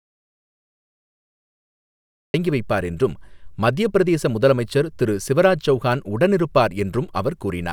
தொடங்கி வைப்பார் என்றும் மத்தியப்பிரதேச முதலமைச்சர் திரு சிவராஜ் சௌகான் உடனிருப்பார் என்றும் அவர் கூறினார்.